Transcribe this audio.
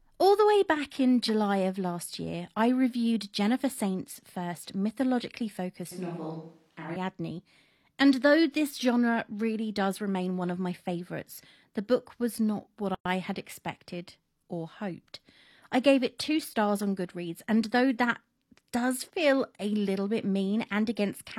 All the way back in July of last year, I reviewed Jennifer Saint's first mythologically focused novel, Ariadne. And though this genre really does remain one of my favourites, the book was not what I had expected or hoped. I gave it two stars on Goodreads, and though that does feel a little bit mean and against